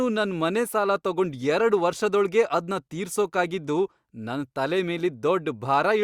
ನನ್ ಮನೆ ಸಾಲ ತಗೊಂಡ್ ಎರಡ್ ವರ್ಷದೊಳ್ಗೇ ಅದ್ನ ತೀರ್ಸೋಕಾಗಿದ್ದು, ನನ್ ತಲೆ ಮೇಲಿದ್ ದೊಡ್ಡ್ ಭಾರ